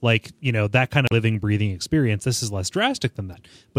like you know that kind living breathing experience this is less drastic than that but